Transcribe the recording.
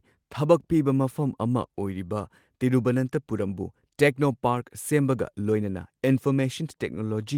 ꯊꯕꯛ ꯄꯤꯕ ꯃꯐꯝ ꯑꯃ ꯑꯣꯏꯔꯤꯕ ꯇꯤꯔꯨꯕꯅꯟꯊꯄꯨꯔꯝꯕꯨ ꯇꯦꯛꯅꯣꯄꯥꯔꯛ ꯁꯦꯝꯕꯒ ꯂꯣꯏꯅꯅ ꯏꯟꯐꯣꯔꯃꯦꯁꯟ ꯇꯦꯛꯅꯣꯂꯣꯖꯤꯒꯤ